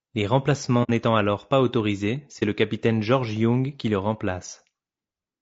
Les remplacements n'étant alors pas autorisés c'est le capitaine George Young qui le remplace.